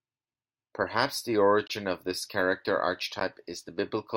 Perhaps the origin of this character archetype is the biblical